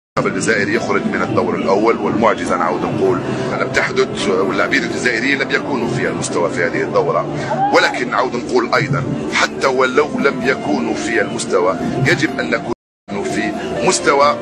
المنتخب الجزائري يخرج من الدور الاول والمعجزه نعود نقول لم تحدث واللاعبين الجزائريين لم يكونوا في المستوى في هذه الدوره ولكن نعود نقول ايضا حتى ولو لم يكونوا في المستوى يجب ان نكون نحن في مستوى